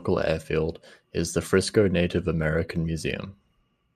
local airfield is the Frisco Native American Museum.